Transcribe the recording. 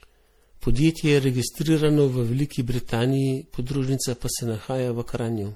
Podjetje je registrirano v Veliki Britaniji, podružnica pa se nahaja v Kranju.